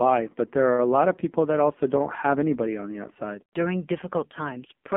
by. But there are a lot of people that also don't have anybody on the outside. During difficult times, pray